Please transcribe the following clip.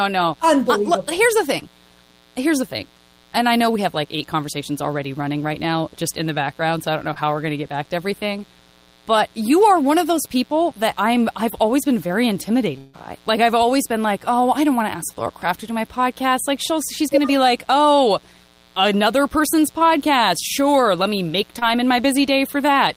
no. Uh, Unbelievable. Uh, look, here's the thing. Here's the thing. And I know we have like eight conversations already running right now, just in the background. So I don't know how we're going to get back to everything. But you are one of those people that I'm. I've always been very intimidated by. Like I've always been like, oh, I don't want to ask Laura Krafft to do my podcast. Like she'll, she's going to be like, oh, another person's podcast. Sure, let me make time in my busy day for that.